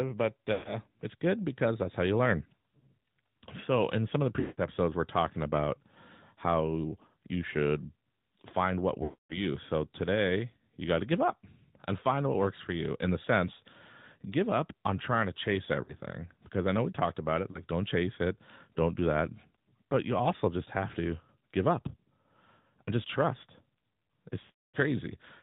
but it's good because that's how you learn. So in some of the previous episodes, we're talking about how you should find what works you. So today, you got to give up and find what works for you. In the sense, give up on trying to chase everything because I know we talked about it. Like, don't chase it, don't do that. But you also just have to give up and just trust it crazy.